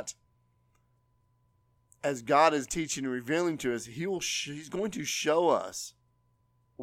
as God is teaching and revealing to us, He will sh- He's going to show us